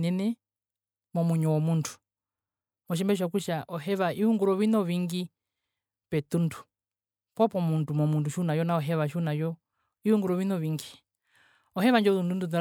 otjinene momwinyo womundu motjimbe tjokutja oheva iungura ovina ovingi petundu po pomundu oheva tjiunayo iungura ovina ovingi, oheva ndji orundundura